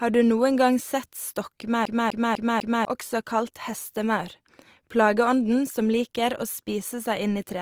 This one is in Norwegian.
Har du noen gang sett stokkmaur, også kalt hestemaur, plageånden som liker å spise seg inn i